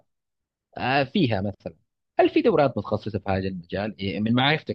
آه، فيها مثلا هل في دورات متخصصة في هذا المجال إيه، من معرفتك